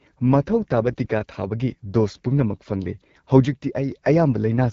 ꯃꯊꯧ ꯇꯥꯕ ꯇꯤꯀꯥ ꯊꯥꯕꯒꯤ ꯗꯣꯁ ꯄꯨꯝꯅꯃꯛ ꯐꯪꯂꯦ꯫ ꯍꯧꯖꯤꯛꯇꯤ ꯑꯩ ꯑꯌꯥꯝꯕ